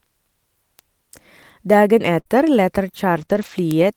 Dagen etter letter charterflyet